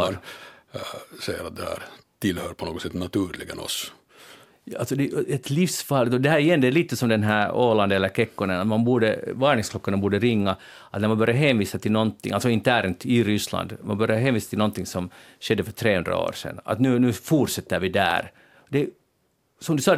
Man, äh, eh, säger att det här tillhör på något sätt naturligen oss. Alltså det, ett livsfarligt... Och det här igen, det är lite som den här Åland eller Kekkonen, man borde, varningsklockorna borde ringa, att när man börjar hänvisa till någonting, alltså internt i Ryssland, man börjar hänvisa till någonting som skedde för 300 år sedan, att nu, nu fortsätter vi där. Det är som du sa,